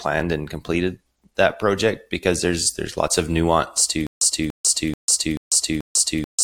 planned and completed that project? Because there's there's lots of nuance to pediatrics